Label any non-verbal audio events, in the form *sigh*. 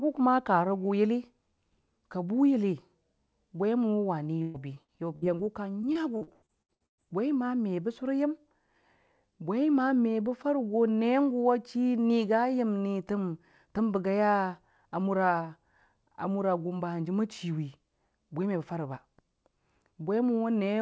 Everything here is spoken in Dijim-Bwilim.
*hesitation* karə gu yəli kabu yəli bwe muwe wani yobi ngagu bwe hi ma mebə surə yəm bwe ma mebə fare go gə chʊ nege a sura yəmni lən nən a mura gon ba hanjim a chiwi bwe hi mebə fare ba bwe mʊwe ne